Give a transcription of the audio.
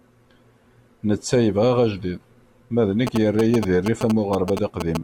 Netta yebɣa ajdid, ma d nekk yerra-yi di rrif am uɣerbal aqdim.